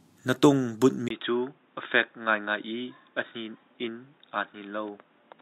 Na tung bunhmi cu a fek ngaingai i a hnin in aa hnin lo.